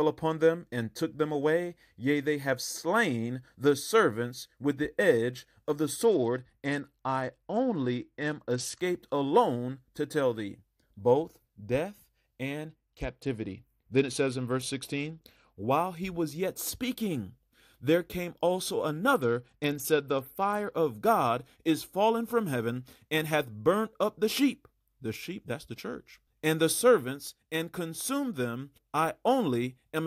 fell upon them and took them away. Yea, they have slain the servants with the edge of the sword, and I only am escaped alone to tell thee, both death and captivity. Then it says in verse 16, While he was yet speaking, there came also another and said, The fire of God is fallen from heaven and hath burnt up the sheep the sheep, that's the church, and the servants, and consume them. I only am